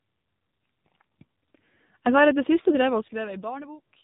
Jeg har i det siste drevet og skrevet ei barnebok.